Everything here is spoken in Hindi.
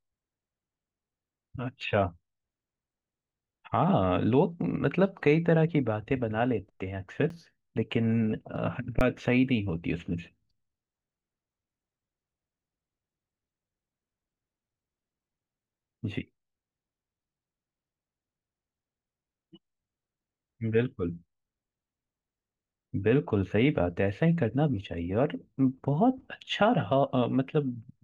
अच्छा हाँ लोग मतलब कई तरह की बातें बना लेते हैं अक्सर लेकिन अ, हर बात सही नहीं होती उसमें से जी बिल्कुल बिल्कुल सही बात है ऐसा ही करना भी चाहिए और बहुत अच्छा रहा अ, मतलब